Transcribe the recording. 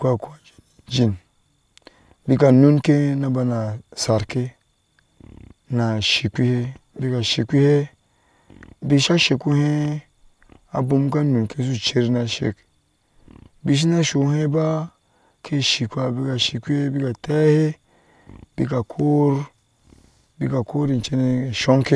gouke ni ginɛ beka nukɛ na bana sarke na shi kpihɛ beka shikpihɛ bekasa saiko hɛe abun ka nukɛn su cher nabana shik beka shina sohɛn ba ke shikwa beka shi kpihɛ na tɛɛhe beka kor beka kor chain a soŋ ken